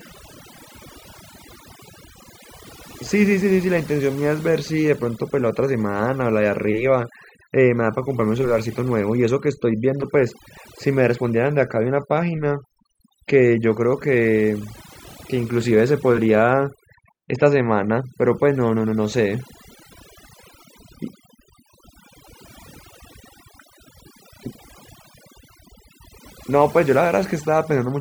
Sí, sí, sí, sí, sí, la intención mía es ver si de pronto pues la otra semana o la de arriba eh, me da para comprarme un celularcito nuevo. Y eso que estoy viendo, pues si me respondieran de acá de una página. que yo creo que, que inclusive se podría esta semana, pero pues no, no, no, no sé. Y- No, pues yo la verdad es que estaba pensando mucho